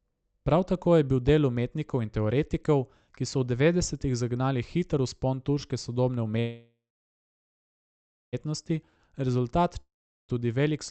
Prav tako je bil del umetnikov in teoretikov, ki so v devetdesetih zagnali hiter vzpon turške sodobne umetnosti, rezultat tudi velik